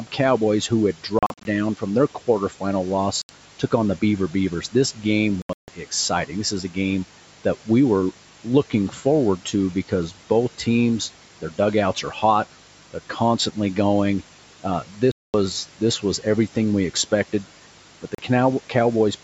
Cowboys, who had dropped down from their quarterfinal loss, took on the Beaver Beavers. This game was exciting. This is a game that we were looking forward to because both teams, their dugouts are hot. They're constantly going. Uh, this was this was everything we expected. But the Cow- Cowboys